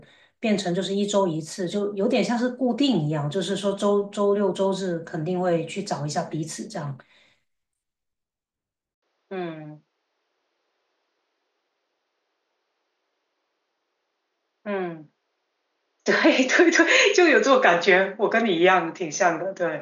变成就是一周一次，就有点像是固定一样，就是说周周六周日肯定会去找一下彼此这样。嗯嗯，对 对对，就有这种感觉，我跟你一样，挺像的。对，